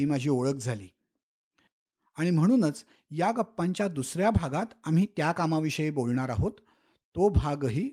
माझी ओळख झाली आणि म्हणूनच या गप्पांच्या दुसऱ्या भागात आम्ही त्या कामाविषयी बोलणार आहोत तो भागही